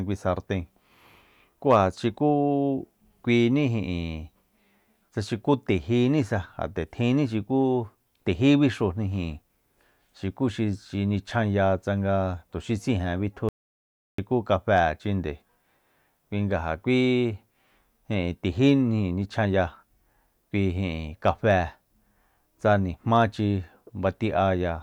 kui sarten kú ja xuku kuini ijin tsa xuku tijinisa ja nde tjini xuku tiji bixujni jin xuku xi- xi nichjanya tsanga tuxi sijen bitjure xuku kafechinde kui nga jakui ijin tiji nichjanya kui ijin kafe tsa nijmachi basiꞌaya